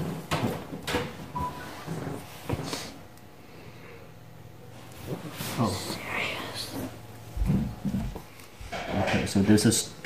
So there's a,